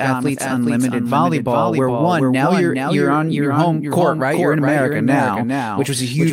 on with athletes unlimited volleyball where one now you're you're on your home court right you're in america now which